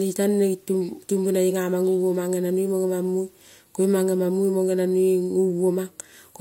tmbu nae ngamang ngovo mang ngenangnoi mo ngenang moi koiung mang ngemang moi mo ngenang noi ngovo mang